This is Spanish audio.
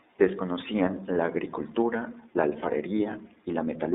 Desconocían la agricultura, la alfarería y la metalurgia.